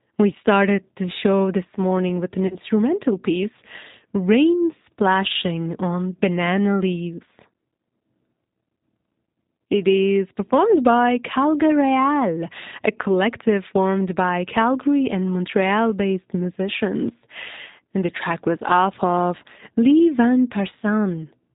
We started the show this morning with an instrumental piece, Rain Splashing on Banana Leaves. It is performed by Real, a collective formed by Calgary and Montreal based musicians and the track was off of Lee Van Parsan,